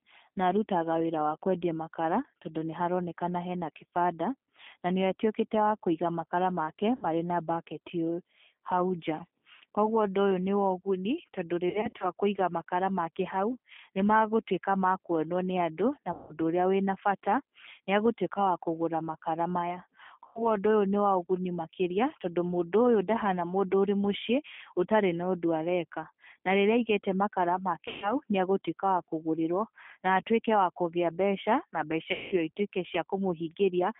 na arutaga wĩra wa kwendia makara, tondũ nĩharonekana hena kibanda na nĩ atuĩkĩte wa kũiga makara make mari na mbaketi hau njaa. Kogwo ũndũ ũyũ nĩ wa ũguni tondũ rĩrĩa atua kũiga makara make hau, nĩmagũtuĩka ma kuonwo nĩ andũ na ũrĩa wĩna bata, nĩ agũtuĩka wa kũgũra makara maya. ũndũ ũyũ nĩ wa kĩguni makĩria tondũ mũndũ ũyũ ndahana mũndũ ũrĩ mũciĩ, ũtarĩ na ũndũ areka. Na rĩrĩa aigĩte makara make nĩagũtuĩka wa kũgũrĩrwo na atuĩke wa kũgĩa mbeca, na mbeca icio ituĩke cia kũmũhingĩria,